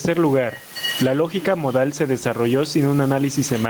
tercer lugar, la lógica modal se desarrolló sin un análisis